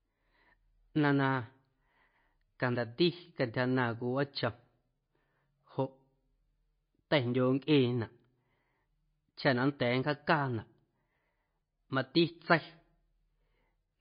Ꞌnaⁿ na canda̱a̱ꞌti cantyja ꞌnaaⁿꞌ cwii wꞌaachom joꞌ ta̱jndyooꞌ ncꞌeenaꞌ chaꞌ na nnda̱a̱ nncjaacaanaꞌ mati tsei